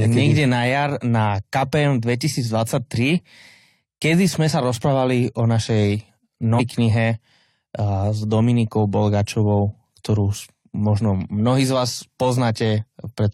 niekedy. Niekde na jar na KPM 2023, kedy sme sa rozprávali o našej novej knihe uh, s Dominikou Bolgačovou, ktorú možno mnohí z vás poznáte, pretože